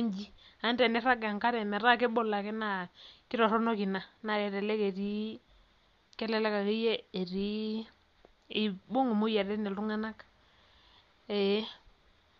aikoji amu nifaa metaa kebolo naa ketoronok naa kelek etii neibung imoyiaritin iltunganak ee.